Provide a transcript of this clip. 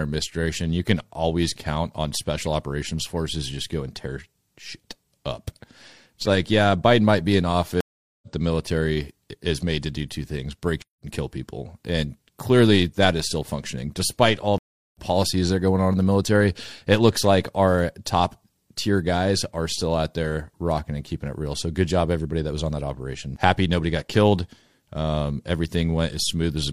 administration, you can always count on special operations forces to just go and tear shit up. It's like, yeah, Biden might be in office, the military is made to do two things break and kill people. And clearly that is still functioning despite all policies that are going on in the military. It looks like our top tier guys are still out there rocking and keeping it real. So good job everybody that was on that operation. Happy nobody got killed. Um, everything went as smooth as a